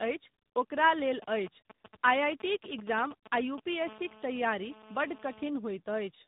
अछि ओकरा लेल अछि, आइआइटीक एग्जाम आ यूपीएससीक तैयारी बड्ड कठिन होइत अछि।